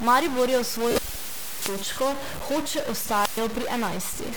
Maribor je osvojil točko, Hoče ostajajo pri enajstih.